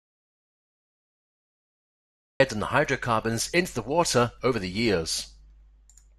lead and hydrocarbons into the water over the years.